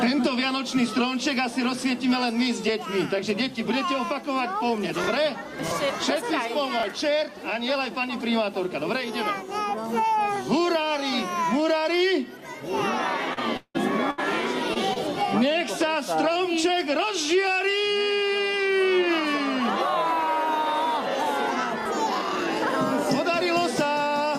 Tento vianočný stromček asi rozsvietime len my s deťmi. Takže deti, budete opakovať po mne, dobre? Všetci spolu, čert, aniel aj pani primátorka. Dobre, ideme. Hurá! Stromček rozžiarí! Podarilo sa!